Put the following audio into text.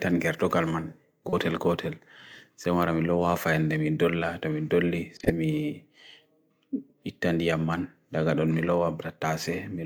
kertokal man, kotel kotel. Se mara milo waafayan demin dolla, demin dolli, se mi itan diya man, dagadon milo wa brattase, milo